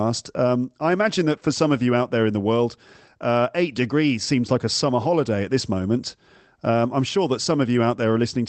Um, I imagine that for some of you out there in the world, uh, eight degrees seems like a summer holiday at this moment. Um, I'm sure that some of you out there are listening